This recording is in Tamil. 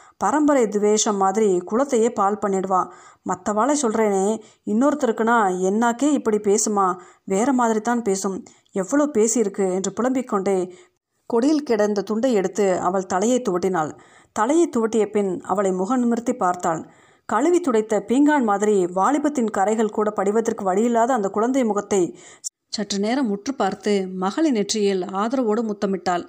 பரம்பரை துவேஷம் மாதிரி குளத்தையே பால் பண்ணிடுவா மற்றவாளை சொல்கிறேனே இன்னொருத்தருக்குன்னா என்னாக்கே இப்படி பேசுமா வேறு மாதிரி தான் பேசும் எவ்வளோ பேசியிருக்கு என்று புலம்பிக்கொண்டே கொடியில் கிடந்த துண்டை எடுத்து அவள் தலையை துவட்டினாள் தலையை துவட்டிய பின் அவளை முகம் நிமிர்த்தி பார்த்தாள் கழுவி துடைத்த பீங்கான் மாதிரி வாலிபத்தின் கரைகள் கூட படிவதற்கு வழியில்லாத அந்த குழந்தை முகத்தை சற்று நேரம் உற்று பார்த்து மகளின் நெற்றியில் ஆதரவோடு முத்தமிட்டாள்